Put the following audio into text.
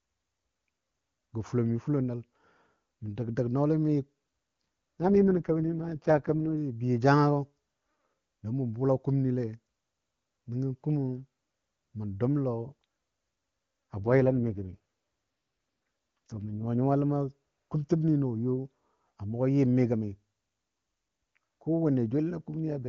gə fulomi fulo nəl, mə dəg dəg nɔɔlimi na mi mə nə kemənni ma n sa keməno ja biyo janyagɔ don mə bula kumnile nəngɔ kumo ma doum lɔ a bwayilən mi gəmi. To mə nyuwa nyuwa ləma kumtəbni nɔ yo a mʊgɔ yɨmi gəmi. Ko wanne joul na kumni